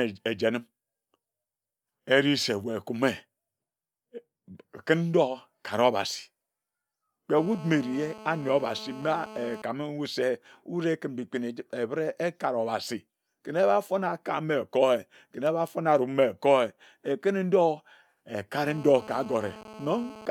ejen-em. Eri se wue kume, kǝn doi kare Obasi. Kpe wut mma eri ane Obasi ma ekam wut se mma ekǝn ekpin ejit-re ekare Obasi. Kǝn ehba fon akae ma eko-eh, kǝn ehba fon arum ma eko-eh, ekǝni-ndoi, ekare ka agore. Nong